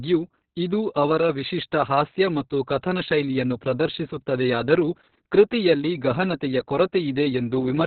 ಇದು ಅವರ ವಿಶಿಷ್ಟ ಹಾಸ್ಯ ಮತ್ತು ಕಥನಶೈಲಿಯನ್ನು ಪ್ರದರ್ಶಿಸುತ್ತದೆಯಾದರೂ, ಕೃತಿಯಲ್ಲಿ ಗಹನತೆಯ ಕೊರತೆಯಿದೆ ಎಂದು